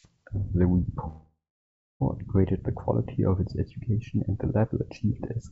The report graded the quality of its education and the level achieved as